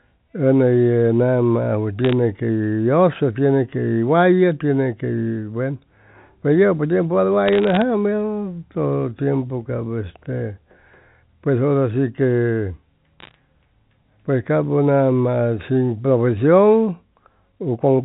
ʉn hʉy nama ajwʉ tiene quey yʉsʉ tiene quey wayʉ tiene que buenu pues yʉpʉ tiempu wat wayʉnʉjaam todo tiempu cap este pues hora si que cap nama sin profesion u con